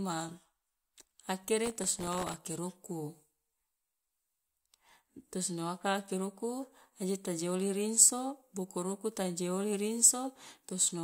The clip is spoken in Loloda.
ma akere ta sinoa o akere uku, ta sinoaka akere uku aje ta jioli rinso, bokor uku ta jioli rinso to